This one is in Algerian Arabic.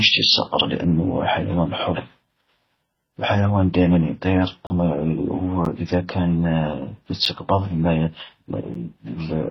نشتي الصقر لأنه حيوان حر، الحيوان دايمن يطير، وإذا كان يتقبض